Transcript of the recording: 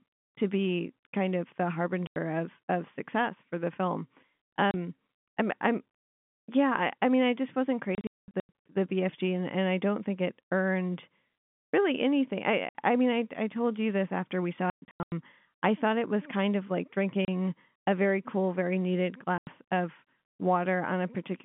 to be kind of the harbinger of of success for the film um, I'm, I'm, yeah, I, I, mean, I just wasn't crazy about the the BFG, and, and I don't think it earned really anything. I, I mean, I, I told you this after we saw it, Tom. I thought it was kind of like drinking a very cool, very needed glass of water on a particularly